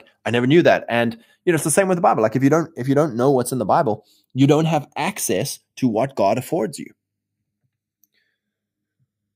i never knew that and you know it's the same with the bible like if you don't if you don't know what's in the bible you don't have access to what god affords you